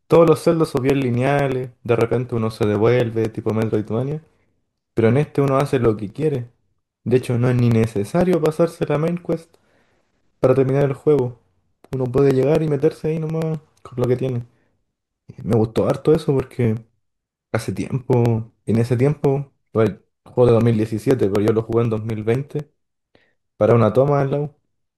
todos los celdos son bien lineales, de repente uno se devuelve, tipo Metroidvania. Pero en este uno hace lo que quiere. De hecho, no es ni necesario pasarse la main quest para terminar el juego. Uno puede llegar y meterse ahí nomás con lo que tiene. Me gustó harto eso porque hace tiempo, en ese tiempo, pues, el juego de 2017, pero yo lo jugué en 2020 para una toma en la U.